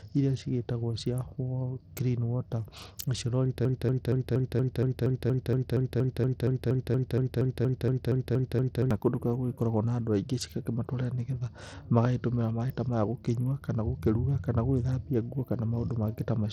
ĩrĩa cigĩtagwo cia Clean Water na ni kana kũndũ kũrĩa gũgĩkoragwo na andũ aingĩ cigakĩmatwarĩra nĩgetha magagĩtũmĩra maĩ maya gũkĩnyũa, kana gũkĩruga, kana gũgĩthambia nguo kana maũndũ mangĩ ta